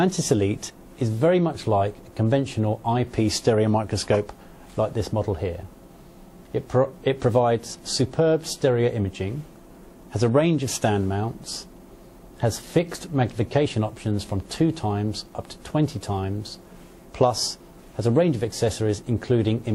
Mantis Elite is very much like a conventional eyepiece stereo microscope like this model here. It, pro it provides superb stereo imaging, has a range of stand mounts, has fixed magnification options from 2 times up to 20 times, plus has a range of accessories including